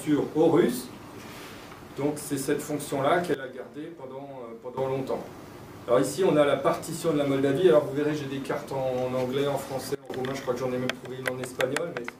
sûr aux Russes, donc c'est cette fonction-là qu'elle a gardée pendant, euh, pendant longtemps. Alors ici, on a la partition de la Moldavie. Alors vous verrez, j'ai des cartes en, anglais, en français, en roumain. Je crois que j'en ai même trouvé une en espagnol. Mais